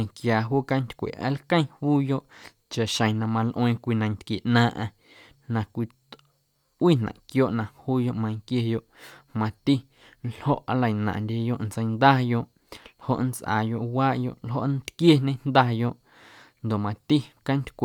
nda̱nquiaa juu cantycweꞌ aalqueⁿ juuyoꞌ chaꞌxjeⁿ na malꞌueeⁿ cwii nantquie ꞌnaaⁿꞌaⁿ na cwi tꞌuinaꞌ quiooꞌ na juuyoꞌ manquieyoꞌ mati ljoꞌ nlanaⁿꞌndyeyoꞌ nntseindayoꞌ ljoꞌ nntsꞌaayoꞌ waꞌyoꞌ ljoꞌ nntquieñe jndayoꞌ ndoꞌ mati canttcweꞌ